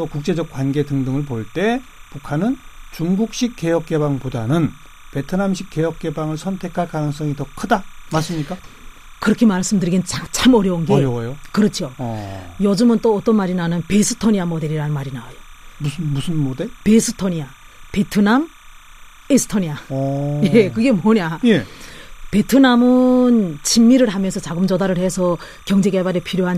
또 국제적 관계 등등을 볼 때 북한은 중국식 개혁 개방보다는 베트남식 개혁 개방을 선택할 가능성이 더 크다 맞습니까? 그렇게 말씀드리긴 참, 참 어려운 게 어려워요. 그렇죠. 어. 요즘은 또 어떤 말이 나는 베스토니아 모델이라는 말이 나와요. 무슨 무슨 모델? 베스토니아, 베트남, 에스토니아. 어. 예, 그게 뭐냐? 예. 베트남은 진미를 하면서 자금 조달을 해서 경제 개발에 필요한